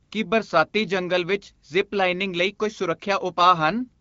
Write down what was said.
ਕੀ ਬਰਸਾਤੀ ਜੰਗਲ ਵਿੱਚ ਜ਼ਿਪ ਲਾਈਨਿੰਗ ਲਈ ਕੋਈ ਸੁਰੱਖਿਆ ਉਪਾਅ ਹਨ?